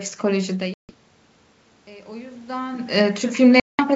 psikolojideyim. E, o yüzden e, Türk filmlerinden pek